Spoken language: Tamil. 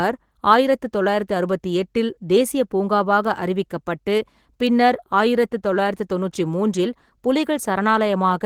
ஆயிரத்து தொள்ளாயிரத்து அறுபத்தி எட்டில் தேசிய பூங்காவாக அறிவிக்கப்பட்டு பின்னர் ஆயிரத்து தொள்ளாயிரத்து தொண்ணூற்றி மூன்றில் புலிகள் சரணாலயமாக